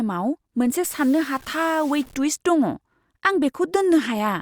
गेमआव मोनसे सान्नो हाथावै टुइस्ट दङ। आं बेखौ दोन्नो हाया!